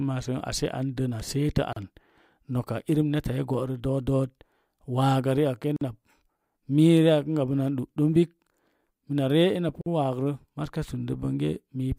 kristmassən assean dəna see an noka irin netta e go’ dodoot waaga ri ak e nab mii ri ak gabən ak i ɗu'ɗun bik mina ree ena pu waagrə mazka sundə bonge miizipa